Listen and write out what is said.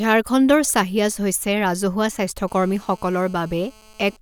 ঝাৰখণ্ডৰ ছাহিয়াছ হৈছে ৰাজহুৱা স্বাস্থ্য কৰ্মীসকলৰ বাবে এক